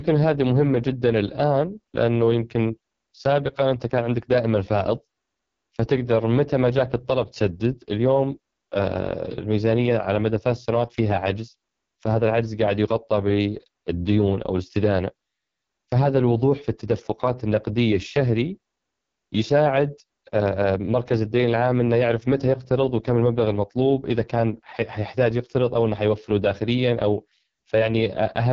يمكن هذه مهمة جدا الآن لأنه يمكن سابقا أنت كان عندك دائما فائض فتقدر متى ما جاك الطلب تسدد اليوم آه، الميزانيه على مدى ثلاث سنوات فيها عجز فهذا العجز قاعد يغطى بالديون او الاستدانه فهذا الوضوح في التدفقات النقديه الشهري يساعد آه، آه، مركز الدين العام انه يعرف متى يقترض وكم المبلغ المطلوب اذا كان حيحتاج يقترض او انه حيوفره داخليا او فيعني اهميه